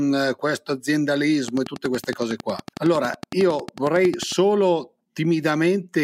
eh, questo aziendalismo e tutte queste cose qua. Allora, io vorrei solo timidamente